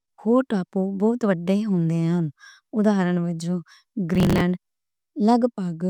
او ٹاپو بہت وڈے ہوندے ہن۔ اودھارن وچ گرین لینڈ، لگ بھگ،